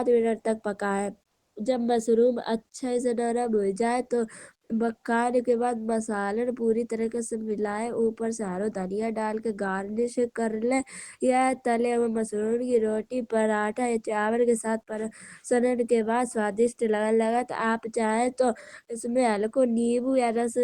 मिनट तक पकाये। जब मशरूम अच्छे से नरम हुई जाये तो पक्कन के बाद मसालन पूरी तरीके से मिलाये। ऊपर से हरी धनिया डाल के गार्निश करके गार्निश कर ले। यह तले हुए मशरूम की रोटी पराठा या चावल के साथ परोसन के बाद स्वादिष्ट लगन लगत। आप चाहे तउ इसमे हल्को नीम्बू या रस